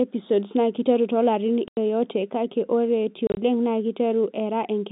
Episodes na kiteru tolarin yeyote kake ore tioleng na kiteru era